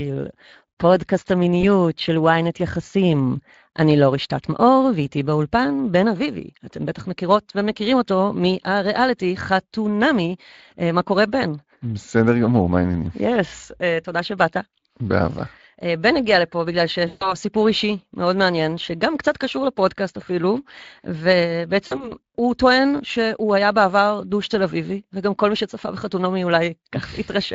פודקאסט המיניות של ynet יחסים. אני לא רשתת מאור, ואיתי באולפן בן אביבי. אתם בטח מכירות ומכירים אותו מהריאליטי חתונמי. אה, מה קורה בן? בסדר גמור, מה העניינים? יס, yes, אה, uh, תודה שבאת. באהבה. Uh, בן הגיע לפה בגלל שיש סיפור אישי מאוד מעניין, שגם קצת קשור לפודקאסט אפילו, ובעצם הוא טוען שהוא היה בעבר דוש תל אביבי, וגם כל מי שצפה בחתונומי אולי כך התרשם.